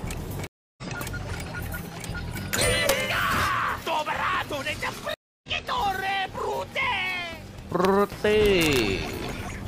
Prote.